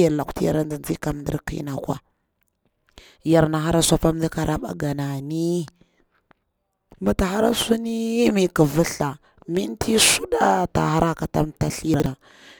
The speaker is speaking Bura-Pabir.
luktu yara nzizi ka ƙi na kwa, yar na hara su apa ndaka raɓa ganani, ma ta hara suni, tin miƙa valtha minti suɗa ta hara ka ta tamthara,